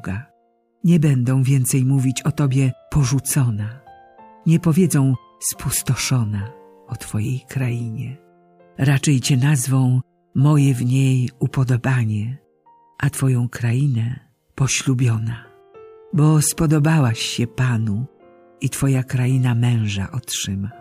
Boga. Nie będą więcej mówić o Tobie porzucona, nie powiedzą spustoszona o Twojej krainie. Raczej Cię nazwą moje w niej upodobanie, a Twoją krainę poślubiona. Bo spodobałaś się Panu i Twoja kraina męża otrzyma.